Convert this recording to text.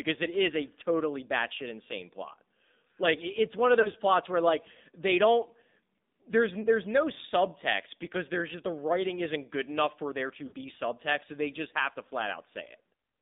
because it is a totally batshit insane plot. Like it's one of those plots where like they don't there's there's no subtext because there's just the writing isn't good enough for there to be subtext, so they just have to flat out say it.